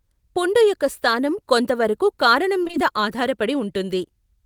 పుండు యొక్క స్థానం కొంతవరకు కారణం మీద ఆధారపడి ఉంటుంది.